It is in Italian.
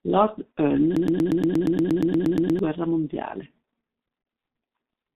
Lord Erne guerra mondiale.